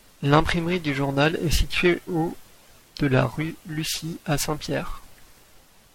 L'imprimerie du journal est située au de la rue Lucy à Saint-Pierre.